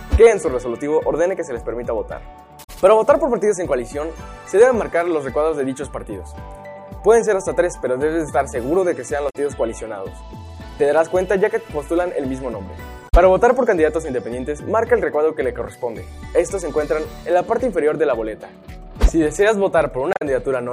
que en su resolutivo ordene que se les permita votar. Para votar por partidos en coalición, se deben marcar los recuadros de dichos partidos. Pueden ser hasta tres, pero debes estar seguro de que sean los partidos coalicionados. Te darás cuenta ya que postulan el mismo nombre. Para votar por candidatos independientes, marca el recuadro que le corresponde. Estos se encuentran en la parte inferior de la boleta. Si deseas votar por una candidatura no